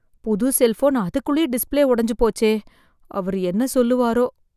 புது செல்போன் அதுக்குள்ளே டிஸ்ப்ளே உடைஞ்சு போச்சே அவர் என்ன சொல்லுவாரோ?